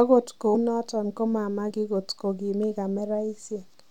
Agot kounoton komamangegi kotgogimii kameraisiek.